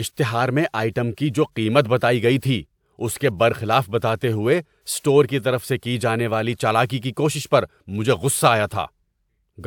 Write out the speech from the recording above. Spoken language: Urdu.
اشتہار میں آئٹم کی جو قیمت بتائی گئی تھی اس کے برخلاف بتاتے ہوئے اسٹور کی طرف سے کی جانے والی چالاکی کی کوشش پر مجھے غصہ آیا تھا۔